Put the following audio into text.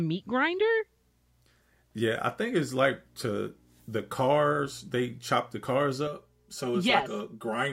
meat grinder yeah i think it's like to the cars they chop the cars up so it's yes. like a